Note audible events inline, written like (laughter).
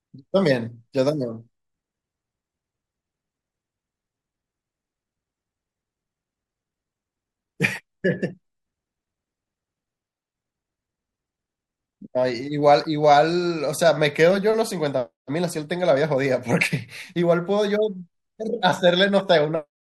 También, yo también. (laughs) Ay, igual, igual, o sea, me quedo yo en los cincuenta mil, así él tenga la vida jodida, porque (laughs) igual puedo yo hacerle, no sé, una,